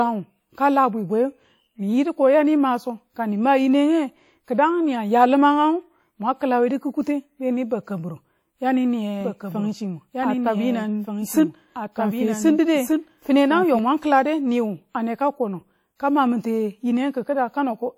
burang ka labwi bwe kin yiniu mwang mawede mwi munu ne kamber wenge min kwala bwe, ni yedu ko yani ma so ka nima yineng ng kidang ni aya limang mwan kiladu kuten be ni ba kambiru yani niye fanu chimu a tab yinang siin ka ng fe siin dinu ye finenang yo mwang kilade, nii wu ane ka konu ka mamin ti yening kikida kano ko